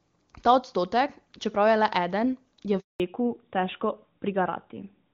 Ta odstotek, čeprav je le eden, je teku težko prigarati.